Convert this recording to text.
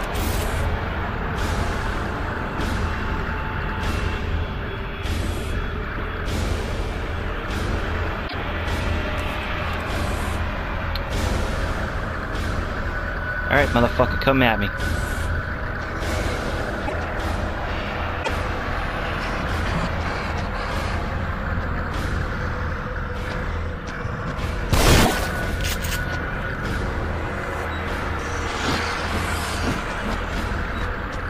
Alright, motherfucker, come at me.